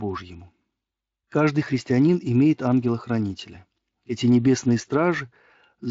Божьему. Каждый христианин имеет ангела-хранителя. Эти небесные стражи